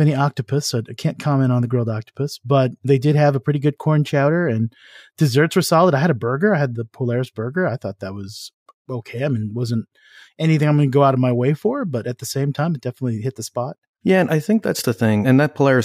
any octopus, so I can't comment on the grilled octopus. But they did have a pretty good corn chowder, and desserts were solid. I had a burger. I had the Polaris burger. I thought that was okay. I mean, wasn't anything I'm going to go out of my way for, but at the same time, it definitely hit the spot. Yeah, and I think that's the thing. And that Polaris